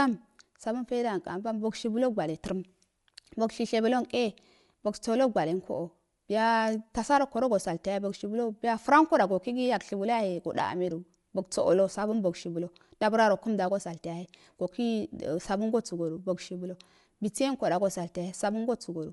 saban jeidankambam bogshibalo gwaleimbam bogshubulo nkeye basolo gwaleyenko a biya tasarokoda go sallte yohe bogshebalo biya franko da go kigi yog shibula yahe go daame du bog sado babun bal shibulo dabra rokum bago balte yahe sokigi sabun bol səgo do bogshibulo bisiyenki dago salte. yahe sabungo səgodu